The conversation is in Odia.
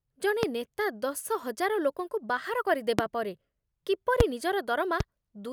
ଜଣେ ନେତା ଦଶହଜାର ଲୋକଙ୍କୁ ବାହାର କରି ଦେବା ପରେ କିପରି ନିଜର ଦରମା